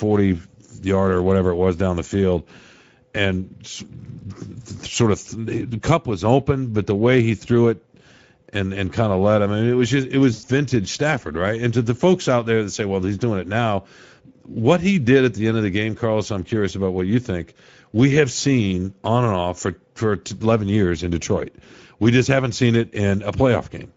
forty yarder or whatever it was down the field, and sort of the Kupp was open, but the way he threw it and and kind of let him. I mean, it was just it was vintage Stafford, right? And to the folks out there that say, "Well, he's doing it now," what he did at the end of the game, Carlos, I'm curious about what you think. We have seen on and off for for 11 years in Detroit. We just haven't seen it in a playoff game.